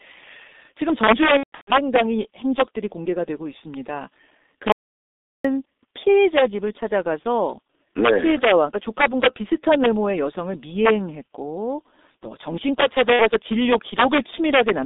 지금 전주안에 범행당이 행적들이 공개가 되고 있습니다. 그날 낮에는 피해자 집을 찾아가서 네. 피해자와 그러니까 조카분과 비슷한 외모의 여성을 미행했고 또 정신과 찾아가서 진료 기록을 치밀하게